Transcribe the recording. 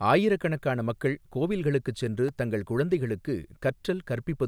ஆயிரக்கணக்கான மக்கள் கோவில்களுக்குச் சென்று தங்கள் குழந்தைகளுக்கு கற்றல் கற்பிப்பது